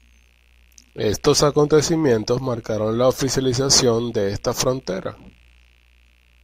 Estos acontecimientos marcaron la oficialización de esta frontera.